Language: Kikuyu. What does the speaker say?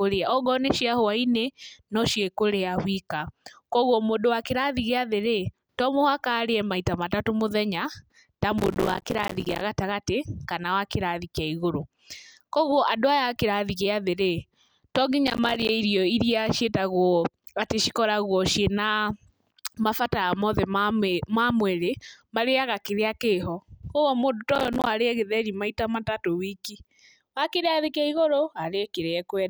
ekũrĩa, ongo nĩ cia hwa-inĩ nocio ekũrĩa wika, koguo mũndũ wa kĩrathi gĩa thĩ rĩ, to mũhaka arĩe maita matatũ mũthenya ta mũndũ wa kĩrathi gĩa gatagatĩ kana wa kĩrathi kĩa igũrũ, koguo andũ aya a kĩrathi gĩa thĩ rĩ tonginya marĩe irio iria ciĩtagwo atĩ cikoragwo ciĩna mabatara mothe ma mwĩrĩ, marĩaga kĩrĩa kĩho, koguo mũndũ ũyũ no arĩe gĩtheri maita matatũ wiki. A kĩrathi kĩa igũrũ arĩe kĩrĩe ekũenda.